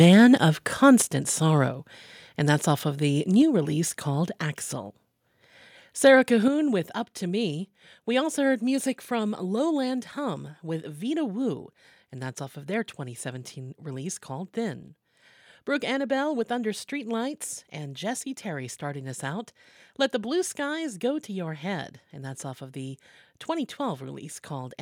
Man of Constant Sorrow, and that's off of the new release called Axel. Sarah Cahoon with Up to Me. We also heard music from Lowland Hum with Vita Wu, and that's off of their 2017 release called Thin. Brooke Annibale with Under Streetlights, and Jesse Terry starting us out. Let the Blue Skies Go to Your Head, and that's off of the 2012 release called